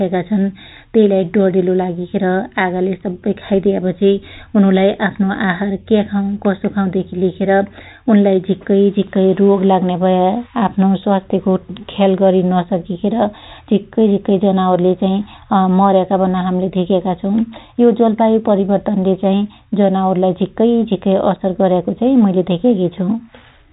छन त्यइलाई डडेलो लागिखेर आगाले सब्बै खाइदियापछि उनुलाई आफ्नो आहार क्या खाउ कसो खाउ देखी लिएर उनलाइ झिक्कै झिक्कै रोग लाग्न्या भया । आफ्नो स्वास्थ्यको ख्याल गरी नसकीखेर झिक्कै झिक्कै जनावरले चाहि मर्याका पन हाम्ले धेक्याका छु । यो जलवायु परिवर्तनले चाहि जनावरलाई झिक्कै झिक्कै असर गर्याको चाहि मैले धेक्याकि छु ।